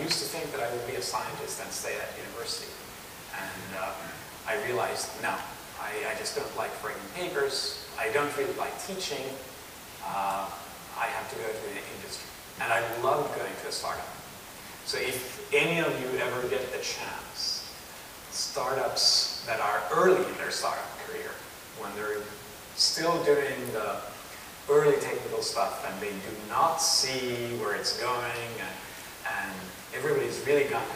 used to think that I would be a scientist and stay at university. And uh, I realized, no, I, I, just don't like writing papers. I don't really like teaching. Uh, I have to go to the industry. And I love going to a startup. So if any of you ever get the chance, startups that are early in their startup, when they're still doing the early technical stuff and they do not see where it's going and, and everybody's really gung-ho